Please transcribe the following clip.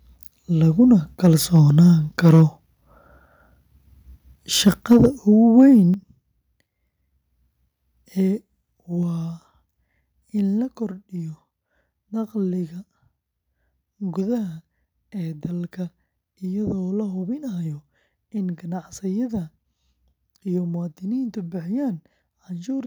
laguna kalsoonaan karo. Shaqada ugu weyn ee waa in la kordhiyo dakhliga gudaha ee dalka iyadoo la hubinayo in ganacsiyada iyo muwaadiniinta bixiyaan canshuurtooda